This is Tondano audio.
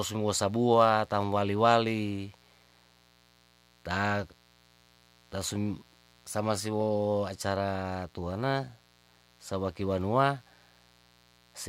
tatorosomo sabua tamo waliwali ta tasum samasiwo acara tuana sawaki wanua